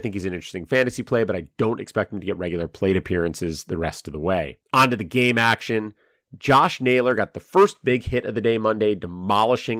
think he's an interesting fantasy play, but I don't expect him to get regular plate appearances the rest of the way. On to the game action. Josh Naylor got the first big hit of the day Monday, demolishing